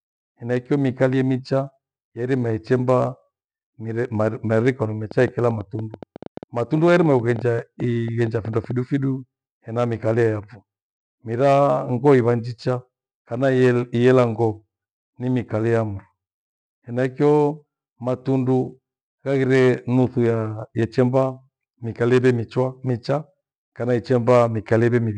Henachio mikalie micha yairima ichemba, mire mari- ndarikono mecha ikila matundu. Matundu yairima ughenja i- ingenja findo fidu fidu hena miikalie yapho mera ngoo iwa njicha hana hi- hiyela ngoo ni mikalie amwe. Henachio matundu ghahire nuthu ya chemba mikalie ve michwa micha, kana ichemba mikalie ive